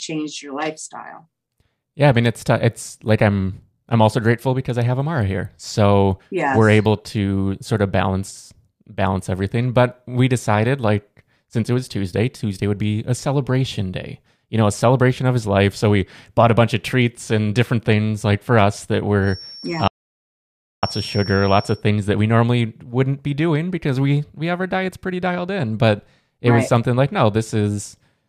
changed your lifestyle? Yeah, I mean, it's t- it's like I'm I'm also grateful because I have Amara here, so yes. we're able to sort of balance balance everything. But we decided, like, since it was Tuesday, Tuesday would be a celebration day. You know, a celebration of his life. So we bought a bunch of treats and different things, like for us that were, yeah. lots of sugar, lots of things that we normally wouldn't be doing because we we have our diets pretty dialed in. But it right. was something like, no, this is